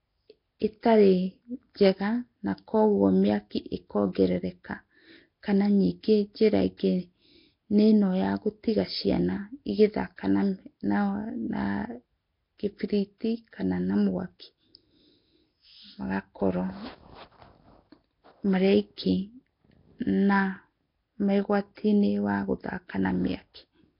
ĩtarĩ njega na kwogwo mĩakĩ ĩkaogererka na njĩra ĩngĩ na ĩno ya gũtĩga ciana ĩgathaka na kĩbĩrĩti kana mwaki magakoro marĩ aĩkĩ na me ũgwati inĩ wa gũthaka na mĩakĩ.